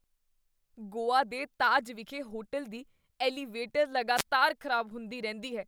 ਗੋਆ ਦੇ ਤਾਜ ਵਿਖੇ ਹੋਟਲ ਦੀ ਐਲੀਵੇਟਰ ਲਗਾਤਾਰ ਖ਼ਰਾਬ ਹੁੰਦੀ ਰਹਿੰਦੀ ਹੈ।